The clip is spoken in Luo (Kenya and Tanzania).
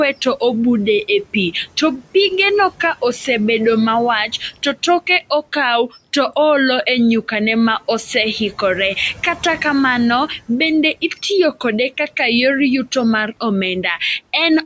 to obude e pi. To pige no ka osebedo ma wach, to toke okawo to oolo e nyuka ne ma osehikore. Kata kamano, bende itiyo kode kaka yor yuto mar omenda. En